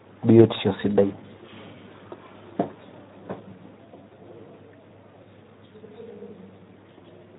biotisho sidai